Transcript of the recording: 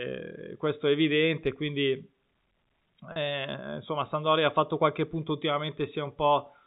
eh, questo è evidente, quindi eh, insomma Sandori ha fatto qualche punto ultimamente si è un po'